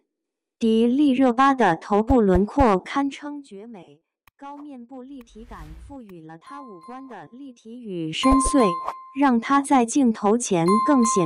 迪丽热巴的头部轮廓堪称绝美，高面部立体感赋予了她五官的立体与深邃，让她在镜头前更显